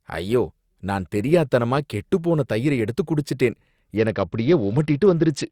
ஐயோ! நான் தெரியாத்தனமா கெட்டுப் போன தயிர எடுத்து குடிச்சுட்டேன், எனக்கு அப்படியே உமட்டிட்டு வந்துருச்சு.